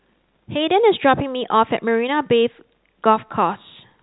Haiden is dropping me off at Marina Bay Golf Course